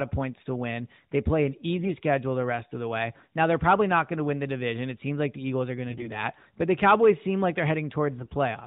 of points to win. They play an easy schedule the rest of the way. Now, they're probably not going to win the division. It seems like the Eagles are going to do that, but the Cowboys seem like they're heading towards the playoffs.